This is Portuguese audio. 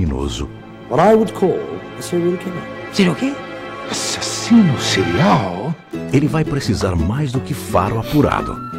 criminoso. What I would call a serial killer. Serial quê? Assassino serial? Ele vai precisar mais do que faro apurado.